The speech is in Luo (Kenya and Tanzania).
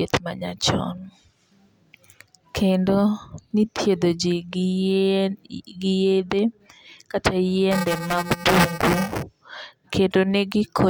thieth manyachon. Kendo nithiedho ji gi yedhe kata yiende mag bungu kendo negi